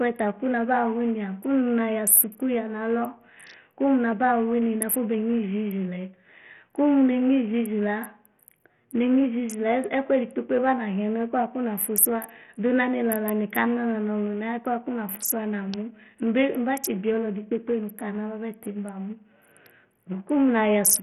ta kʋnaba winia kʋmʋ nyua sʋkʋ yanalɔ kʋmʋ mabawini nafɔ benyi ɣʋɩj lɛ kʋmʋ nenyi ɣʋɩj la ɛkʋɛdɩ kpekpe bana xianɔta dʋna nayixlala nika na nanɔlʋna ɛkʋwawa nafʋa namʋ mbi nibatsi bia alɔdi kpekpe nʋ kana bʋapɛ tinibamʋ kʋmʋ naya